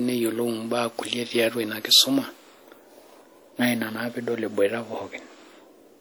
neyiolou imbaa kulie tiatua ina kisuma, naa inia naa pee idol eboita pookin.